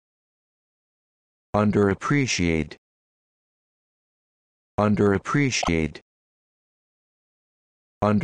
underappreciate underappreciate